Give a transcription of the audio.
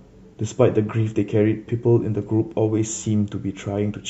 despite the grief they carried people in the group always seemed to be trying to